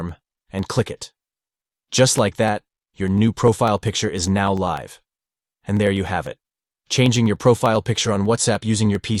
and click it. Just like that, your new profile picture is now live. And there you have it. Changing your profile picture on WhatsApp using your PC